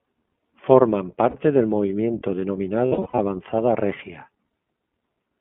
Forman parte del movimiento denominado "Avanzada regia".